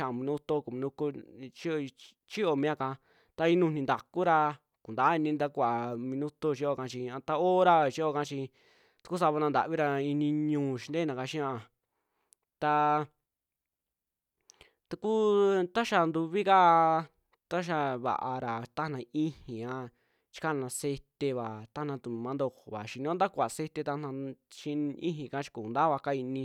xiaun minutuo kunuu chio chiiyo mia kaa ta nujuuni ntaku ra kuntaa inii ya kuvaa minuto chiyoaka chi a ta horaa chiyoaka, chi tuku savana ntavira i'i niñuu xinteenaka xiia, taa takuu ta xaa ntuvii kaa, ta xaa vaara tajana ixiiaa chikana ceiteva najana tumantojova xinio nta kuvaa cete najana chi xii ijii kaa chi koo kuntakukua inii.